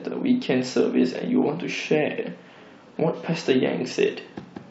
the weekend service and you want to share what pastor yang said